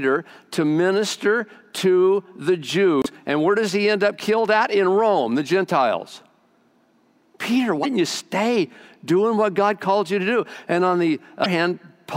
Peter to minister to the Jews, and where does he end up killed at? In Rome, the Gentiles. Peter, why didn't you stay doing what God called you to do? And on the hand,